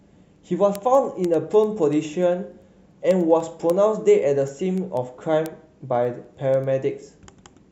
he was found in a prone position and was pronounced dead at the scene of crime by paramedics